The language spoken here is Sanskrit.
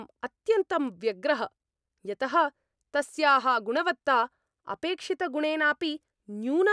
अत्यन्तं व्यग्रः। यतः तस्याः गुणवत्ता अपेक्षितगुणेनापि न्यूना